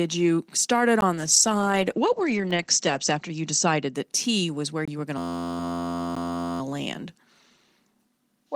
did you start it on the side? What were your next steps after you decided that tea was where you were going to land?